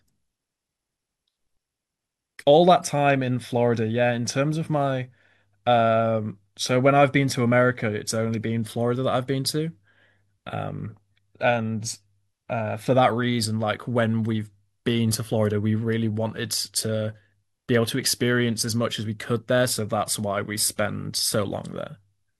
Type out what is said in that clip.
all that time in Florida yeah in terms of my Um, so when I've been to America, it's only been Florida that I've been to. Um, and uh, for that reason, like when we've been to Florida, we really wanted to be able to experience as much as we could there. So that's why we spend so long there.